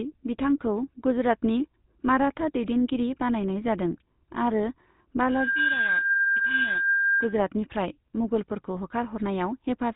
बिथांखौ गुजरातनि माराथा दैदेनगिरि बानायनाय जादों, आरो बालाजि रावआ बिथांनो गुजरातनिफ्राय मुगलफोरखौ होखारहरनायाव हेफाजाब